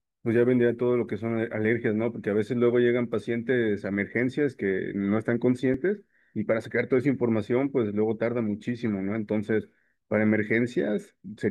pues ya vendría todo lo que son ale- alergias, ¿no? Porque a veces luego llegan pacientes a emergencias que no están conscientes y para sacar toda esa información, pues luego tarda muchísimo, ¿no? Entonces, para emergencias